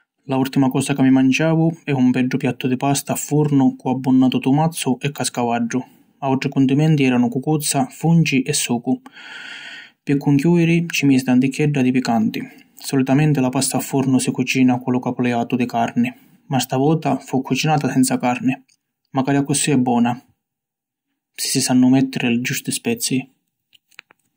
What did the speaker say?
La urtima cosa ca mi manciavu è un beddu piattu di pasta a furnu cu abbunnatu tumazzu e cascavaddu. Autri cundimenti eranu cucuzza, funci e sucu. Pi cunchiudiri ci misi tanchiedda di picanti. Solitamenti la pasta a furnu si cucina cu lu capuliatu di carni, ma ‘sta vota fu cucinata senza carni. Macari accussì è bona si si sannu mettiri li giusti spezî.